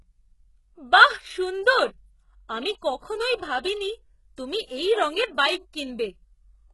বাহ, সুন্দর! আমি কখনোই ভাবিনি তুমি এই রঙের বাইক কিনবে।